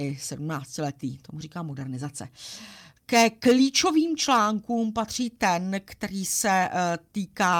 i 17-letý. Tomu říká modernizace. Ke klíčovým článkům patří ten, který se eh, týká